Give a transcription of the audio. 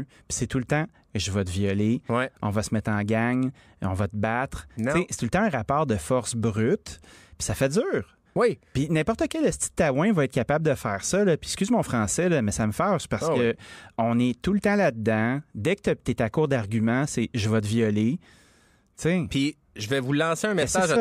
Puis c'est tout le temps, je vais te violer, on va se mettre en gang, on va te battre. C'est tout le temps un rapport de force brute. Puis ça fait dur. Oui. Puis n'importe quel petit taouin va être capable de faire ça. Puis excuse mon français, mais ça me fâche parce ah que on est tout le temps là-dedans. Dès que tu es à court d'arguments, c'est je vais te violer. Puis je vais vous lancer un ben, message à